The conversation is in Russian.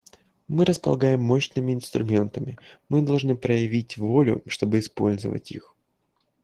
Мы располагаем мощными инструментами; мы должны проявить волю, чтобы использовать их.